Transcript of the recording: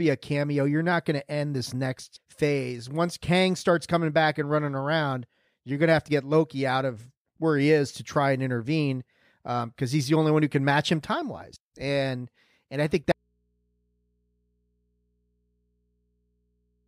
be a cameo. You're not going to end this next phase. Once Kang starts coming back and running around, you're going to have to get Loki out of where he is to try and intervene because um, he's the only one who can match him time wise. And and I think